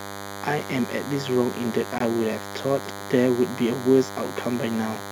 I am at least wrong in that I would have thought there would be A worse outcome by now